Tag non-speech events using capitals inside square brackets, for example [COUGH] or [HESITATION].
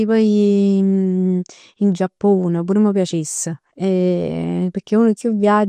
tipo ji [HESITATION] in Giappone, pur m' piacess. [HESITATION] Pecchè uno chiù viaggia,